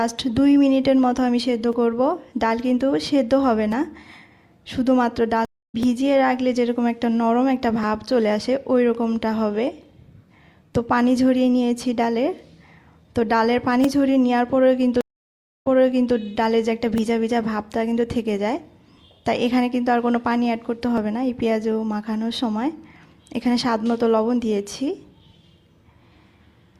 just দুই মিনিটের মতো আমি সেদ্ধ করব ডাল কিন্তু সেদ্ধ হবে না শুধুমাত্র ডাল ভিজিয়ে রাখলে যেরকম একটা নরম একটা ভাব চলে আসে ওই রকমটা হবে তো পানি ঝরিয়ে নিয়েছি ডালের তো ডালের পানি ঝরিয়ে নেওয়ার পরেও কিন্তু ডালে যে একটা ভিজা ভিজা ভাবটা কিন্তু থেকে যায় তাই এখানে কিন্তু আর কোনো পানি অ্যাড করতে হবে না এই পেঁয়াজও মাখানোর সময় এখানে স্বাদ মতো লবণ দিয়েছি